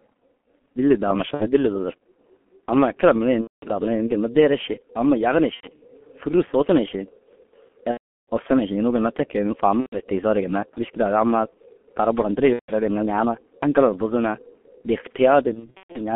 dîlli daa mašalla dîlli dudur. Amai kira mire ini daa mire ini ginna deere ši. Ama yag na fûrru suus na ši, usso na ši. Inuu ginna te kee ini faamuŋire tiisoore ginna mîškilaare ammaa tar burandirii jikuure ginna ñaana aŋkala ru buzu na biftiyaada ni dîlli ñaana